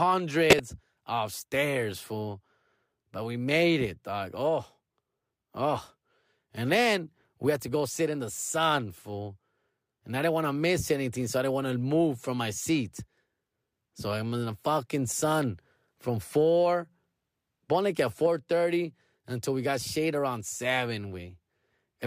hundreds of stairs, fool. But we made it, dog. Oh, oh. And then we had to go sit in the sun, fool. And I didn't want to miss anything, so I didn't want to move from my seat. So I'm in the fucking sun from 4, bonnie at 4.30 until we got shade around 7, we.